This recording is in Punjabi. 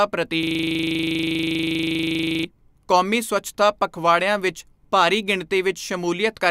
ਪ੍ਰਤੀ ਕੌਮੀ ਸਵੱਛਤਾ ਪਖਵਾੜਿਆਂ ਵਿੱਚ ਭਾਰੀ ਗਿਣਤੀ ਵਿੱਚ ਸ਼ਮੂਲੀਅਤ